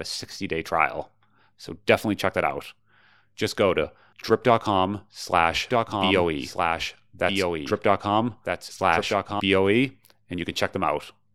a 60 day trial. So definitely check that out. Just go to drip.com slash BOE. That's drip.com slash BOE, and you can check them out.